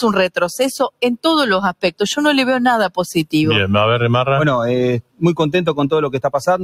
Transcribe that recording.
un retroceso en todos los aspectos. Yo no le veo nada positivo. Bien, a ver, Bueno, eh, muy contento con todo lo que está pasando.